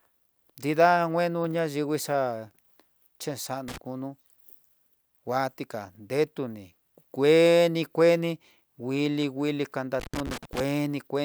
nrida ngueno ya yivii xa'á chexano kunu, nguatika nretuni kueni kueni nguili nguili kadannu, ono kueni kueni